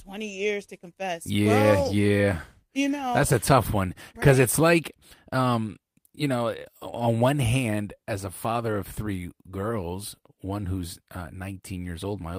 20 years to confess?" Yeah, well, yeah. You know, that's a tough one because right? it's like, um, you know, on one hand, as a father of three girls, one who's uh, 19 years old, my